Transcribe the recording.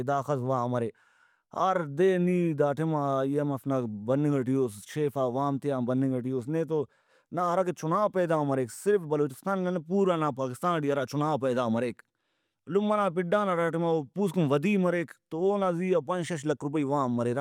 دا اخس وام ارے ہردے نی دا ٹائما آئی ایم ایف نا بننگ ٹی اُس شیفا وام تیان بننگ ٹی اُس نیتو نا ہراکہ چُھناپیدا مریک صرف بلوچستان نا نہ پورا نا پاکستان ٹی ہرا چُھنا پیدا مریک لمہ نا پھڈان ہرا ٹائما ہرا ٹائما او پوسکن ودی مریک تو اونا زیہا پنچ شش لکھ رُپئی وام مریرہ